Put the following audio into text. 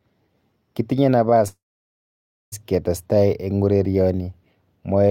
"Kitinye nabas ketestai eng ureryoni", mwae